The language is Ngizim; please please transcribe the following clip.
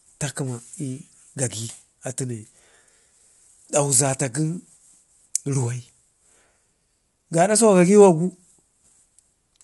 takəma gagə atune dauzati gə ruwai, gada so gagəwakgu